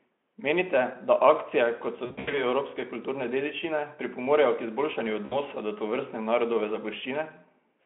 Menite, da akcije, kot so Dnevi evropske kulturne dediščine, pripomorejo k izboljšanju odnosa do tovrstne narodove zapuščine?